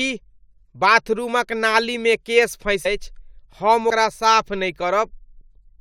बाथरूमक नाली मे केश फँसि अछि। हम ओकरा साफ नहि करब।